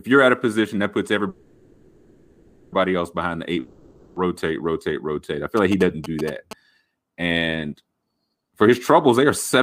you're at a position that puts everybody else behind the eight rotate, rotate, rotate. I feel like he doesn't do that. And for his troubles, they are seven